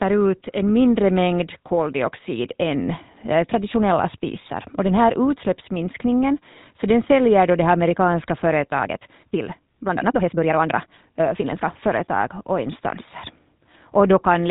släpper ut en mindre mängd koldioxid än Eh, traditionella spisar. Och den här utsläppsminskningen, så den säljer då det här amerikanska företaget till bland annat då Hesburgare och andra eh, finländska företag och instanser. Och då kan